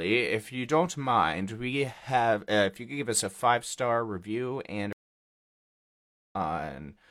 if you don't mind, we have, uh, if you could give us a five-star review and on